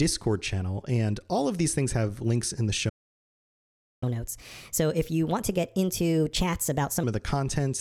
Discord channel. And all of these things have links in the show notes. So if you want to get into chats about some of the content